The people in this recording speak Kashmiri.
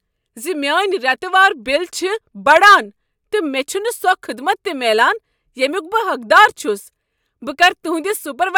ز میٛٲنۍ ریتہٕ وار بل چھ بڑان، تہٕ مےٚ چھ نہٕ سۄ خدمت تہ میلان ییٚمیک بہٕ حقدار چھس۔ بہٕ کرٕ تہنٛدس